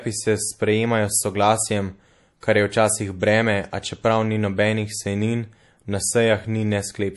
se sprejemajo s soglasjem, kar je včasih breme, a čeprav ni nobenih sejnin, na sejah ni